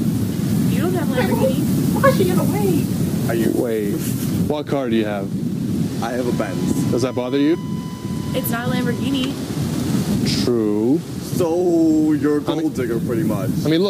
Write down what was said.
You don't have Lamborghini. Why are you gonna wait? Are you wait? What car do you have? I have a Benz. Does that bother you? It's not a Lamborghini. True. So you're a gold I mean, digger, pretty much. I mean,